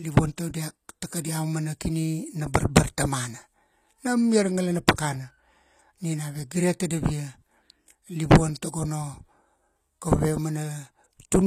Ma, iau mainge pina vatang boina tuna. Nam